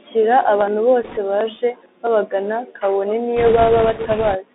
bakira abantu bose baje babagana kabone n’iyo baba batabazi.